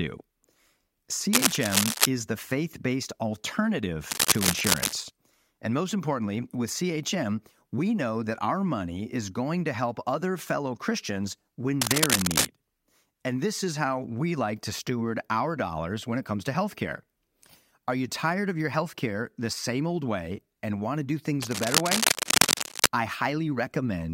do. CHM is the faith based alternative to insurance. And most importantly, with CHM, we know that our money is going to help other fellow Christians when they're in need. And this is how we like to steward our dollars when it comes to healthcare. Are you tired of your healthcare the same old way and want to do things the better way? I highly recommend